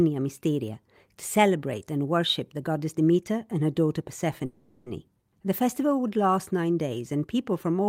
Mysteria, to celebrate and worship the goddess Demeter and her daughter Persephone. The festival would last nine days, and people from